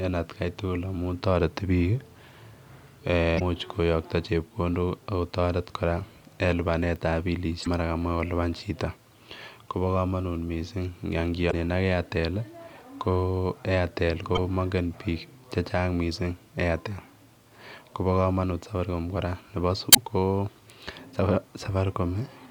en agetugul amun toreti biik komuch koyokto chepkondok akotoret kora en lipanetab bilishek mara kamoei kolipan chito kobo kamanut mising' angionen ak Airtel ko airtel ko mangen biik chechang' mising' airtel kobo kamanut safaricom kora nebo ko safaricom